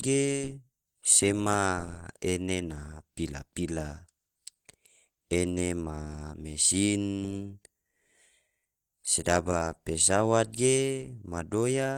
ge semaa ene ma pila-pila, ene ma mesin sedaba pesawat ge madoya